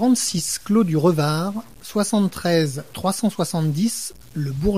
trente-six clos du Revard, soixante-treize, trois cent soixante-dix, Le